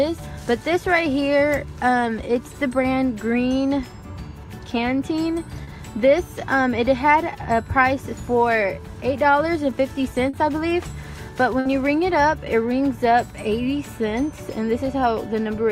this, but this right here, um, it's the brand Green Canteen this, um, it had a price for $8.50, I believe. But when you ring it up, it rings up 80 cents. And this is how the number,